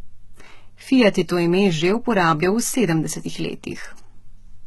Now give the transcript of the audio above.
Fiat je to ime že uporabljal v sedemdesetih letih.